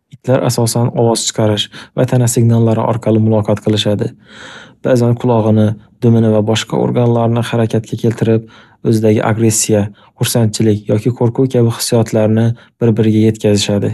Itlar asosan ovoz chiqarish va tana signallari orqali muloqot qilishadi. Baʼzan qulogʻini, dumini va boshqa organlarni harakatga keltirib, oʻzidagi agressiya, xursandchilik, yoki koʻrquv kabi hissiyotlarni bir-biriga yetkazishadi.